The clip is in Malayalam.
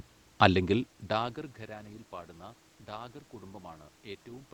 അല്ലെങ്കിൽ ഡാഗർ ഘരാനയിൽ പാടുന്ന ഡാഗർ കുടുംബമാണ് ഏറ്റവും